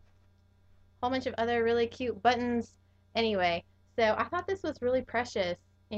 whole bunch of other really cute buttons. Anyway, so I thought this was really precious,